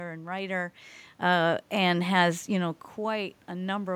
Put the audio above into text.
and writer uh, and has you know quite a number of